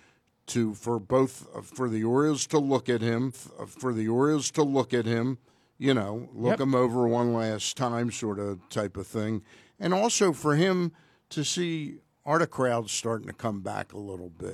to for both uh, for the Orioles to look at him, you know, look yep. him over one last time, sort of type of thing, and also for him to see are the crowds starting to come back a little bit?